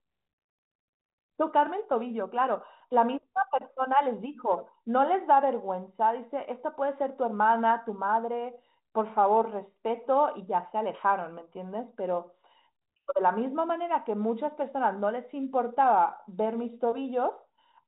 Tocarme el tobillo, claro. La misma persona les dijo, no les da vergüenza, dice, esta puede ser tu hermana, tu madre, por favor, respeto, y ya se alejaron, ¿me entiendes? Pero de la misma manera que muchas personas no les importaba ver mis tobillos,